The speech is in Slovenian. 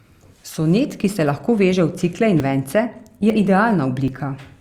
Sonet, ki se lahko veže v cikle in vence, je idealna oblika.